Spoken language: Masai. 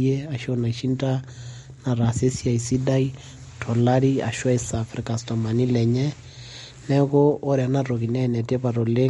ashu naishinda, nataasa esiai sidai, tolari ashu ai serve irkastomani lenye, neeku ore ena toki naa enetipat oleng.